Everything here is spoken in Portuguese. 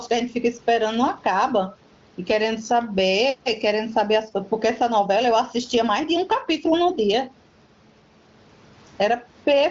que a gente fica esperando, não acaba. E querendo saber, e querendo saber as coisas. Porque essa novela eu assistia mais de um capítulo no dia. Era perf...